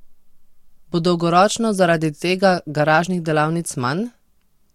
Bo dolgoročno zaradi tega garažnih delavnic manj?